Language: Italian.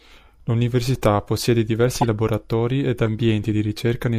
L'università possiede diversi laboratori ed ambienti di ricerca nei